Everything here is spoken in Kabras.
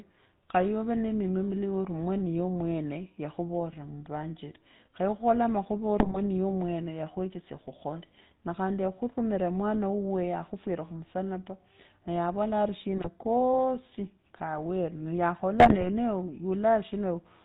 khaye ove nende mima milai, or mwaniye awewene, yakwara muvanjari khaye khukhole makhuva mwa niyeomwene yakwachesya khukhole na khandi ya khurumira mwana wawe ya khufwina khurusalaka naye ya vola arishana koosi kawere niya kholo neyeneye yuleshina au